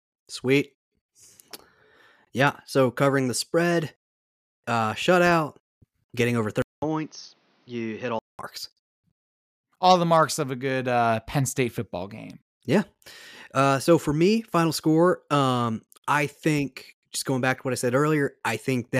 Sweet. Yeah, so covering the spread, uh, shutout, getting over 30 points, you hit all the marks. All the marks of a good uh, Penn State football game. Yeah. Uh, so for me, final score, um, I think, just going back to what I said earlier, I think